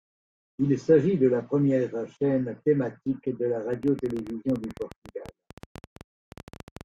Il s'agit de la première chaîne thématique de la Radio-télévision du Portugal.